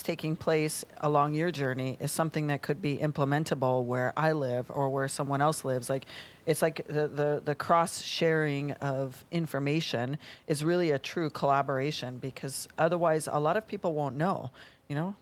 taking place along your journey is something that could be implementable where I live or where someone else lives like it's like the the, the cross sharing of information is really a true collaboration because otherwise a lot of people won't know you know